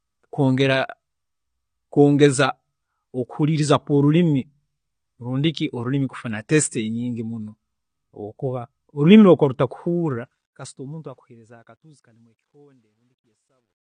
kongera kongeza okuhuriiriza kw'orurimi rundi ki olurimi kufuna test enyingi muno habwookuba olurimi obu rukuba rutakuhuurra kasita omuntu akuheereza akatuzi karumu ekihonde rundi ki esabwe